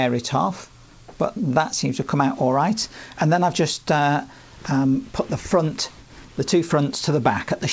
it off. But that seems to come out all right. And then I've just uh, um, put the front the two fronts to the back at the